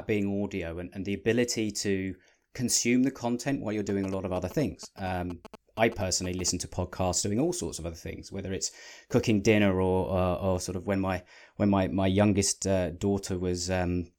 being audio and, and the ability to consume the content while you're doing a lot of other things. Um, I personally listen to podcasts doing all sorts of other things, whether it's cooking dinner or uh, or sort of when my when my my youngest uh, daughter was um,